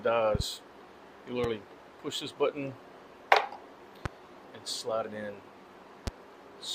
dies you literally push this button and slide it in